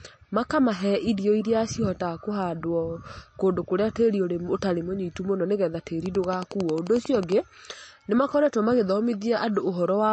makamahe irio irĩa cihotaga kũhandwo kũndũ kũrĩa tĩĩrĩ ũrĩ ũtarĩ mũnyitu mũno nĩgetha tĩĩri ndũgakuuo. Ũndũ ũcio ũngĩ, nĩ makoretwo magĩthomithia andũ ũhoro wa